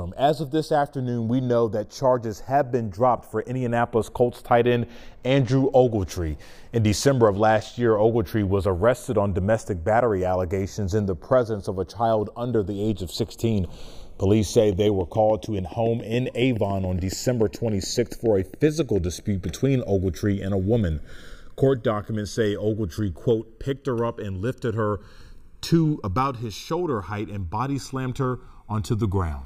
As of this afternoon, we know that charges have been dropped for Indianapolis Colts tight end Andrew Ogletree. In December of last year, Ogletree was arrested on domestic battery allegations in the presence of a child under the age of 16. Police say they were called to a home in Avon on December 26th for a physical dispute between Ogletree and a woman. Court documents say Ogletree, quote, picked her up and lifted her to about his shoulder height and body slammed her onto the ground.